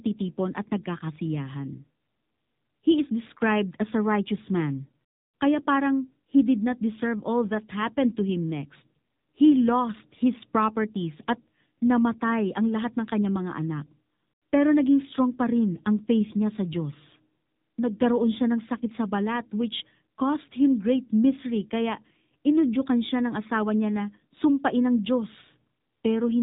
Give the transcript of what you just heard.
nagtitipon at nagkakasiyahan. He is described as a righteous man, kaya parang he did not deserve all that happened to him next. He lost his properties at namatay ang lahat ng kanyang mga anak. Pero naging strong pa rin ang faith niya sa Diyos. Nagkaroon siya ng sakit sa balat which caused him great misery kaya inudyukan siya ng asawa niya na sumpain ang Diyos. Pero